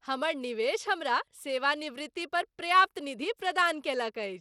हमर निवेश हमरा सेवानिवृत्ति पर पर्याप्त निधि प्रदान कयलक अछि।